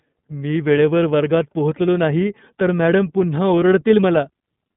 मी वेळेवर वर्गात पोहोचलो नाही तर मॅडम पुन्हा ओरडतील मला.